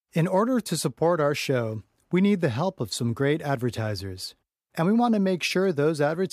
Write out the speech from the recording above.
In order to support our show, we need the help of some great advertisers. And we want to make sure those